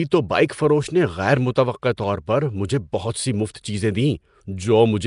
تو بایئک فروش نے غیر متوقع طور پر مجھے بہت سی مفت چیزیں دیں، جو مجھے